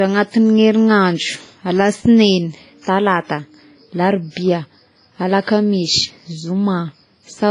agnatin'ny herignandro: alasinainy, talata, larobia, alakamisy, zoma,